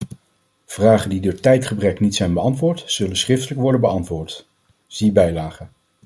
Vragen die door tijdgebrek niet zijn beantwoord, zullen schriftelijk worden beantwoord (zie bijlage).